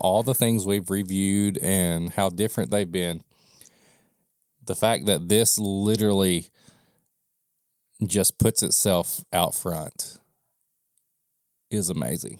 all the things we've reviewed and how different they've been, the fact that this literally just puts itself out front is amazing.